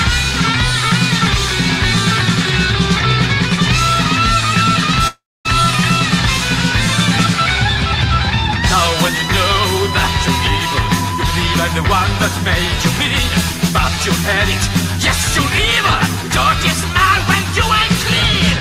I'm the one that made you mean, but you had it. Yes, you evil. Don't smile when you ain't.